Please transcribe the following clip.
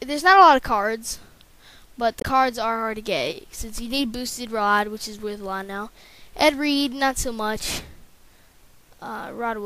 there's not a lot of cards, but cards are hard to get since you need boosted rod, which is worth a lot now. Ed Reed, not so much. Uh, Rod